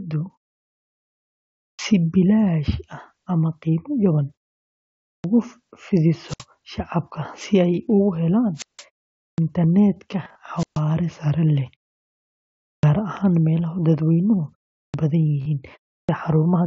si bilaash ah ama qiimo jaban ugu fidiso shacabka si ay ugu helaan internetka xawaare sare leh, gaar ahaan meelaha dadweynuhu ku badan yihiin sida xarumaha